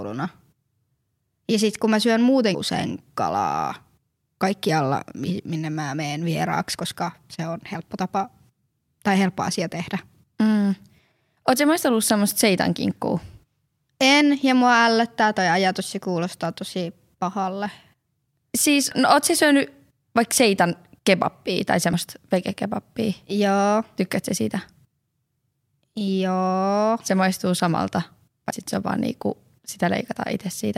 jouluna. Ja sitten kun mä syön muutenkin usein kalaa kaikkialla, minne mä meen vieraaksi, koska se on helppo tapa tai helppo asia tehdä. Mm. Oletko maistellut semmoista seitankinkkuu? En, ja mua ällöttää toi ajatus, se kuulostaa tosi pahalle. Siis, no oot sä syönyt vaikka seitan kebappia tai semmoista vegekebappia? Joo. Tykkäätkö siitä? Joo. Se maistuu samalta, paitsi se on vaan niinku sitä leikataan itse siitä.